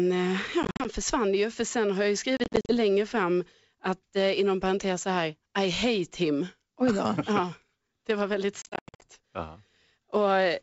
eh, ja, han försvann ju, för sen har jag skrivit lite längre fram att eh, inom parentes så här, I hate him. Oj då. ja, det var väldigt starkt. Aha. Och eh,